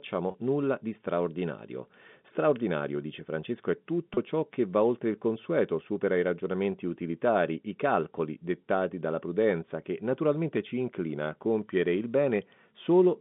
facciamo nulla di straordinario. Straordinario, dice Francesco, è tutto ciò che va oltre il consueto, supera i ragionamenti utilitari, i calcoli dettati dalla prudenza, che naturalmente ci inclina a compiere il bene solo